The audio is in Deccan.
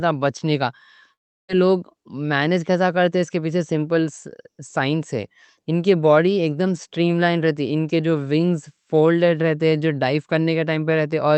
ملتا بچنے کا۔ لوگ مینیج کیسا کرتے؟ اس کے پیچھے سمپل سائنس ہے۔ ان کی باڈی ایکدم سٹریم لائن رہتی، ان کے وِنگز ڈائیو کرنے کے ٹائم پہ فولڈ رہتے۔ اور